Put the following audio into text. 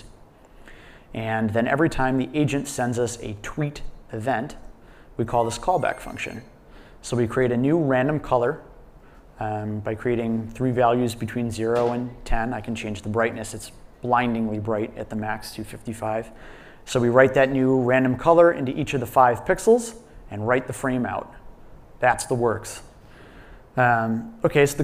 And then every time the agent sends us a tweet event, we call this callback function. So we create a new random color um, by creating three values between 0 and 10. I can change the brightness. It's blindingly bright at the max 255. So we write that new random color into each of the five pixels and write the frame out. That's the works. Um, okay, so the